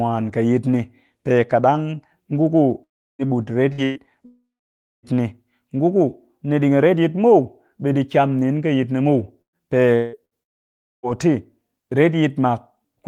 mwan ƙɨ yit ni, pe kat ɗang ngu ku ɗigin retyit ni, ngu ku ni ɗigin retyit muw ɓe ɗi kyam nin ƙɨ yit ni muw pe tɨ retyit mak ku